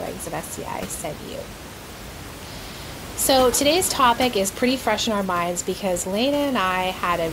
Wags of SCI sent you. So today's topic is pretty fresh in our minds because Lena and I had a